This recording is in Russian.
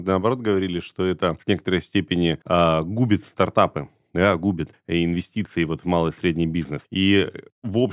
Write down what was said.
наоборот говорили, что это в некоторой степени а, губит стартапы да, губит э, инвестиции вот в малый и средний бизнес. И, в